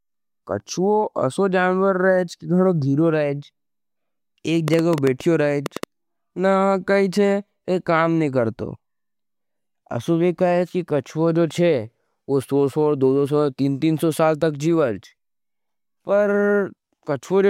कच्वो असो जानवर रहज। कि कड़ो धीरो रहज। एक जगो बेठ्यो रहज। न कही छे ये काम नहीं करतो। असो भी कहे हज कि कच्वो जो चे वो सो सोर, दो सोर, तीन तीन सो साल तक जीवा हज। पर कच्वो जो